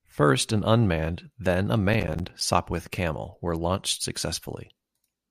First an unmanned, then a manned, Sopwith Camel were launched successfully.